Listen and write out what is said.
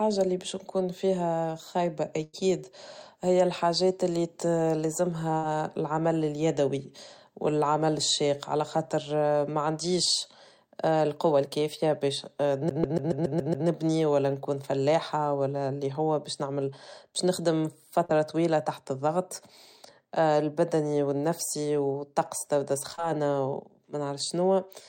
حاجة اللي بيش نكون فيها خايبة أكيد هي الحاجات اللي تلزمها العمل اليدوي والعمل الشاق على خاطر ما عنديش القوة الكافية بيش نبني ولا نكون فلاحة ولا إلي هو بيش نعمل بيش نخدم فترة طويلة تحت الضغط البدني والنفسي والطقس تبدأ سخانة ومن عارش نوه